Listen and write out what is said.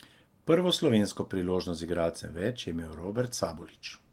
Prvo slovensko priložnost z igralcem več je imel Robert Sabolič.